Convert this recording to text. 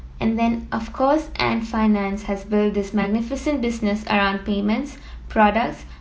and then of course Ant Financial has built this magnificent business around payments product